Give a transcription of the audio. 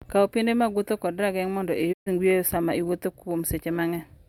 Kaw piende mag wuoth kod rageng' mondo iyud yueyo sama iwuotho kuom seche mang'eny.